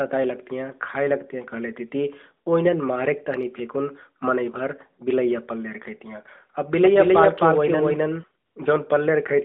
सताइ लगतियाँ, खाइ लगतियाँ कहलेति ओइनन मारेक तहनि फेकुन मनैंभर बिलैया पल्ले रखैतियाँ । अब बिलैया पालके ओइनन जौन पल्ले रखैता